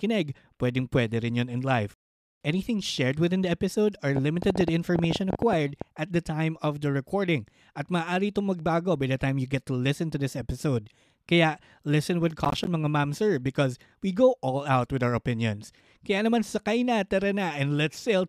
pakikinig, pwedeng pwede rin yon in life. Anything shared within the episode are limited to the information acquired at the time of the recording at maaari itong magbago by the time you get to listen to this episode. Kaya listen with caution mga ma'am sir because we go all out with our opinions. Kaya naman sakay na, tara na, and let's sail